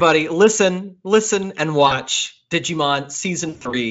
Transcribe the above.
everybody, listen, listen, and watch Digimon Season 3.